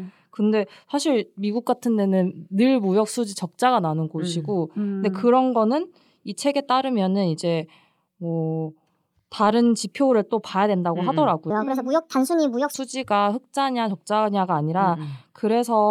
근데 사실 미국 같은 데는 늘 무역 수지 적자가 나는 음. 곳이고 근데 그런 거는 이 책에 따르면은 이제 뭐 다른 지표를 또 봐야 된다고 음. 하더라고요. 네. 그래서 무역 단순히 무역 수지가 흑자냐 적자냐가 아니라 음. 그래서